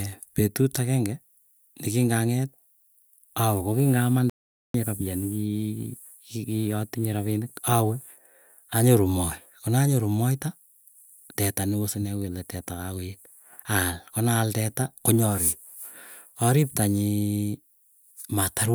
petut ageng'e nekingang'et awee kokingamande rapia nikiiyatinye rapinik awee anyoru mooi. Konanyoru moita teta neo sinee uu kele teta kakoet, aal konal teta konyarip arip tanyii, matar